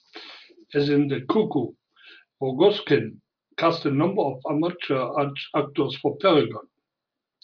As in "The Cuckoo", Rogozhkin cast a number of amateur actors for "Peregon".